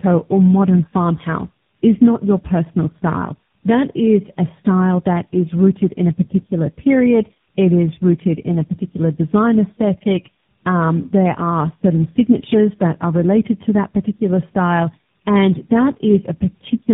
Deco or modern farmhouse is not your personal style. That is a style that is rooted in a particular period, it is rooted in a particular design aesthetic. Um, there are certain signatures that are related to that particular style, and that is a particular